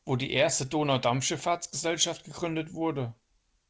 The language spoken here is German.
wo die erste Donaudampfschifffahrtsgesellschaft gegründet wurde?